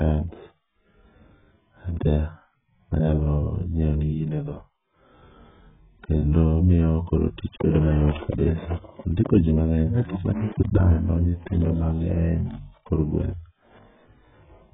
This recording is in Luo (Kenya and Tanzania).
clients are there manyalo nyiewoni gine go kendo miyo koro tich bedo mayot kabisa, ondiko ji mang'eny, mae tich mandiko dhano, nyithindo mang‘eny e kor gweng'.